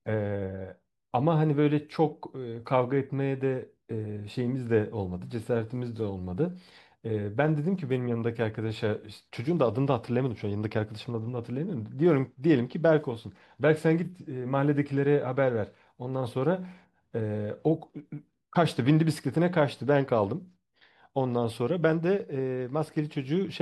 Ee, ama hani böyle çok e, kavga etmeye de e, şeyimiz de olmadı. Cesaretimiz de olmadı. Ee, ben dedim ki benim yanımdaki arkadaşa işte çocuğun da adını da hatırlayamadım şu an. Yanındaki arkadaşımın adını da hatırlayamıyorum. Diyorum diyelim ki Berk olsun. Berk sen git e, mahalledekilere haber ver. Ondan sonra e, o kaçtı. Bindi bisikletine kaçtı. Ben kaldım. Ondan sonra ben de e, maskeli çocuğu şey